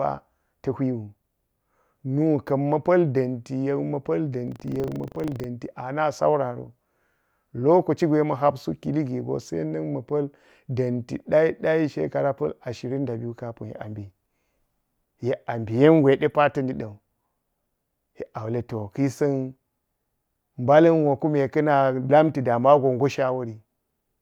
paa̱ hwiwu nu ka̱n mapa̱l da̱nti yek mapa̱l danki – yek mapa̱l danki ana sauraro. Lokaci gwe ma̱ hap suk kili gi go se na̱k ma̱ pa̱l da̱nti daidai shekara asirin da biyu, kapa̱n yek a mbi yek bi yen gwe de pa ta mbukan wu. yek wule to ka yisau mba̱la̱n wo kunde de pa ka̱ lanti damuwa go go shawor